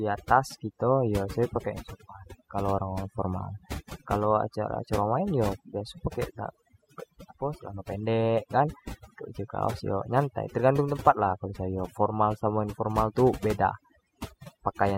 atas kito yo sayo pakai pakaian yang sopan, kalo orang tyang formal, kalua acara acara main yo biaso pake apo celano pendek kan pake baju kaos yo nyantai, tergantung lah kalau sayo, formal dan dak formal tu beda pakaian